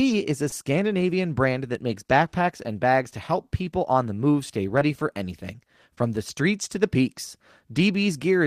is a Scandinavian brand that makes backpacks and bags to help people on the move stay ready for anything. From the streets to the peaks, DB's gear